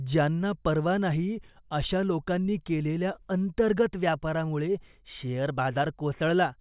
ज्यांना पर्वा नाही अशा लोकांनी केलेल्या अंतर्गत व्यापारामुळे शेअर बाजार कोसळला,